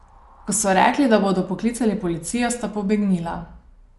Ko so rekli, da bodo poklicali policijo, sta pobegnila.